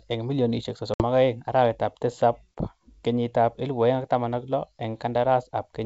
eng milionisiek �32 arawet ab tisab 2016 eng kandaras ab